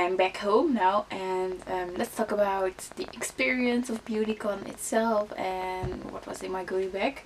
I'm back home now and um, let's talk about the experience of BeautyCon itself and what was in my goodie bag.